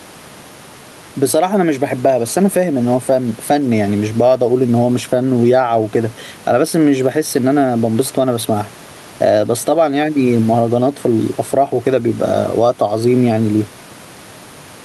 بصراحة أنا مش بحبها بس أنا فاهم إن هو فن فن يعني مش بقعد أقول إن هو مش فن ويع وكده أنا بس مش بحس إن أنا بنبسط وأنا بسمعها آه بس طبعا يعني المهرجانات في الأفراح وكده بيبقى وقت عظيم يعني ليها